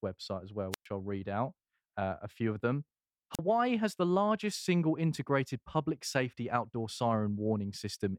website as well, which I'll read out uh, a few of them. Hawaii has the largest single integrated public safety outdoor siren warning system